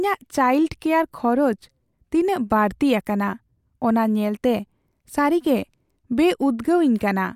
ᱤᱧᱟᱹᱜ child care ᱠᱷᱚᱨᱚᱪ ᱛᱤᱱᱟᱹᱜ ᱵᱟᱹᱲᱛᱤ ᱟᱠᱟᱱᱟ ᱚᱱᱟ ᱧᱮᱞᱛᱮ ᱥᱟᱹᱨᱤᱜᱮ ᱵᱮᱼᱩᱫᱽᱜᱟᱹᱣᱤᱧ ᱠᱟᱱᱟ ᱾